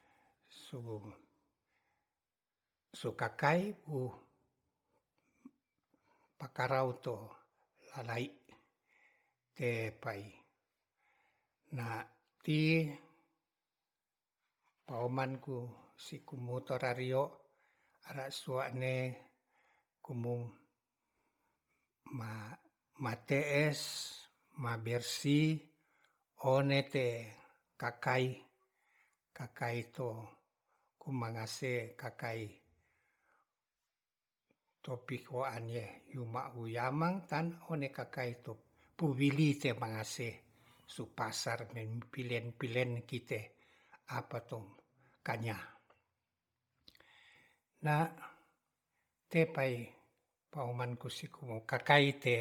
Su sukakai wu pakaro to nai te pai na tii oman ku sikumu torario ara sua'ne kumung ma mate'e mabersih one te kakai kakaito tumangase kakai topik hua'ne yuma huyamang tan one kaka e to puwili se mangase supasar mempilen pilen kite apato kanya na te pai paoman ku siku kakai te